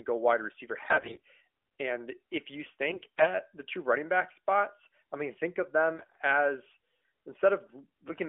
go wide receiver heavy. And if you stink at the two running back spots, I mean, think of them as instead of looking